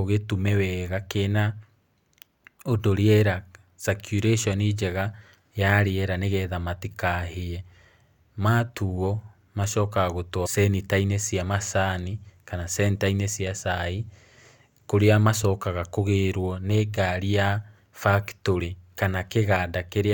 gĩtume weega kĩna ũndũ rĩera, kana circulation njega ya rĩera nĩgetha matikahĩe. Matuwo, macokaga gũtwarwo cenita-inĩ cia macani, kana centa-inĩ cia cai, kũrĩa macokaga kũgĩrwo nĩ ngarĩ ya factory kana kĩganda kĩrĩa